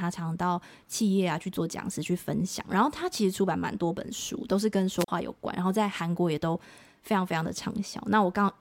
他常到企业啊去做讲师去分享，然后他其实出版蛮多本书，都是跟说话有关，然后在韩国也都。非常非常的畅销。那我刚